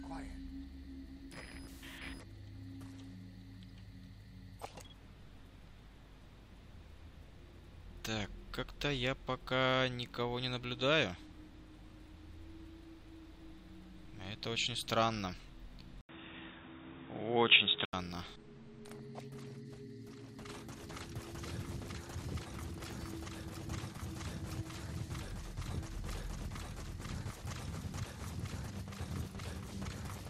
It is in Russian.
Так, как-то я пока никого не наблюдаю. Это очень странно. Очень странно.